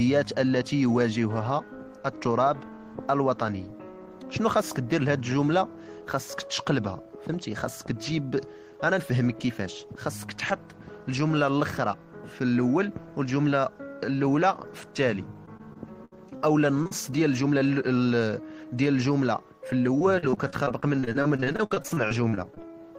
التي يواجهها التراب الوطني شنو خاصك دير لهاد الجمله خاصك تشقلبها فهمتي خاصك تجيب انا نفهمك كيفاش خاصك تحط الجمله الاخرى في الاول والجمله الاولى في التالي اولا النص ديال الجمله ديال الجمله في الاول وكتخربق من هنا ومن هنا وكتصنع جمله